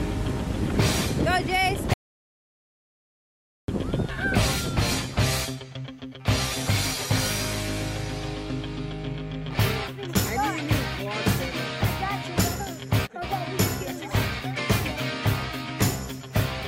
Tchau, Jace.